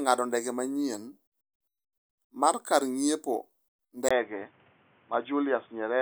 ng'ado ndege manyien mar kar ng'iepo ndege ma Julius Nyerere